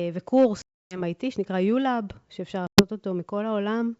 וקורס ב-MIT שנקרא U-Lab, שאפשר לעשות אותו מכל העולם,